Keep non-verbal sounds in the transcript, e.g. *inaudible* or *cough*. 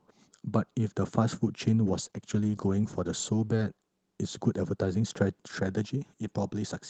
*noise* but if the fast food chain was actually going for the so bad it's good advertising *unintelligible* strategy it probably